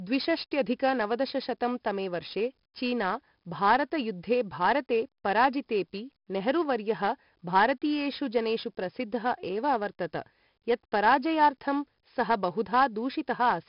द्विषष्ट्यधिक नवदशशतं तमे वर्षे चीना भारत युद्धे भारते पराजितेपि नेहरू वर्यः भारतीयेषु जनेषु प्रसिद्धः एव अवर्तत, यत्पराजयार्थं सः बहुधा दूषितः आसीत्।